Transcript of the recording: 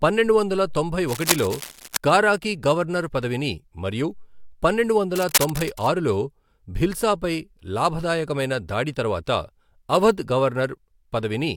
పన్నెండువందల తొంభై ఒకటిలో కారాకి గవర్నర్ పదవిని మరియు పన్నెండు వందల తొంభై ఆరులో భిల్సాపై లాభదాయకమైన దాడి తర్వాత అవధ్ గవర్నర్ పదవిను